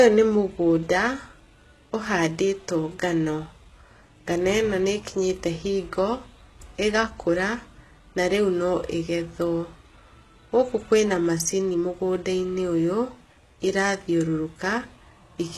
nĩ mũgũnda ũhandĩtwo ngano. Ngano ĩno nĩ ĩkinyĩte hingo ĩgakũra, na rĩu no ĩgethwo. Gũkũ kwĩna macini mũgũnda-inĩ ũyũ, ĩrathiũrũrũka